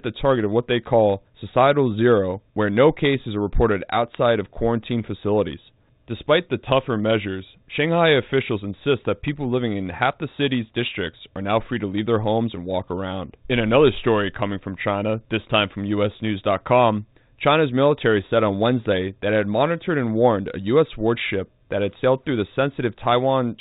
the target of what they call societal zero, where no cases are reported outside of quarantine facilities. Despite the tougher measures, Shanghai officials insist that people living in half the city's districts are now free to leave their homes and walk around. In another story coming from China, this time from USNews.com, China's military said on Wednesday that it had monitored and warned a U.S. warship that had sailed through the sensitive Taiwan